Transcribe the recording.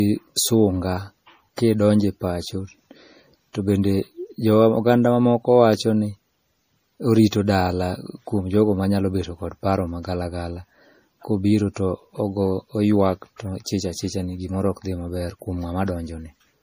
sunga kidonje pacho to bende jo ogandawa moko wacho ni orito dala kuom jogo manyalo bedo kod paro magalagala kobiro to oyuak to ichich achicha ni gimoro okdhi maber kuom ng'ama donjo ni.